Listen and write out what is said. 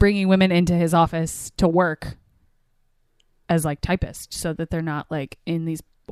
bringing women into his office to work as like typists so that they're not like in these